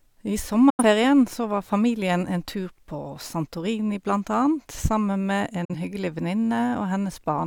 I sommerferien så var familien en tur på Santorini, blant annet, sammen med en hyggelig venninne og hennes barn.